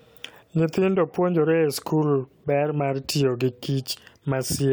Nyithindo puonjore e skul ber mar tiyo gi kich masie.